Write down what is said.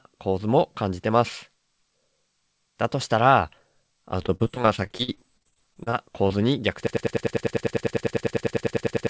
構図も感じてます。だとしたら、アウトプットが先、な構図に逆転